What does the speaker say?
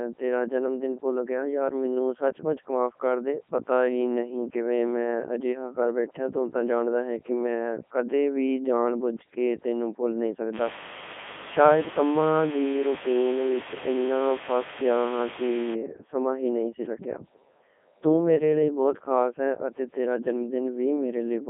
تیرا جنم دن بھُل گیا یار۔ منوں سچ مچ معاف کر دے، پتہ ہی نہیں لگا کہ میں کم دی روٹین وچ فس گیا ہاں۔ سماں ہی نہیں سی تے تُو میرے لئی بہت خاص ہے، تے تیرا جنم دن وی میرے لئی